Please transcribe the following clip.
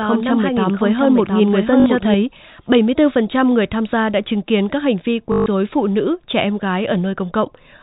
vào năm 2018 với hơn 1.000 người dân cho thấy 74% người tham gia đã chứng kiến các hành vi quấy rối phụ nữ, trẻ em gái ở nơi công cộng.